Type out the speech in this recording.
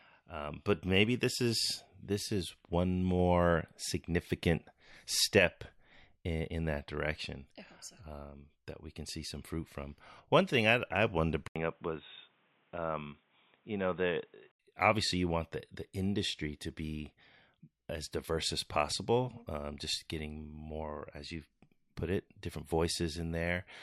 Um, but maybe this is this is one more significant step in, in that direction so. um, that we can see some fruit from. One thing I, I wanted to bring up was, um, you know, the obviously you want the, the industry to be as diverse as possible, um, just getting more, as you put it, different voices in there.